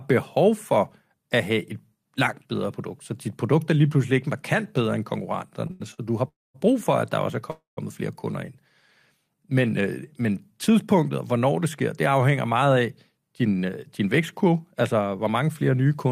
behov for at have et langt bedre produkt. Så dit produkt er lige pludselig ikke markant bedre end konkurrenterne, så du har brug for, at der også er kommet flere kunder ind. Men, øh, men tidspunktet, hvornår det sker, det afhænger meget af din, øh, din vækstkurve, altså hvor mange flere nye kunder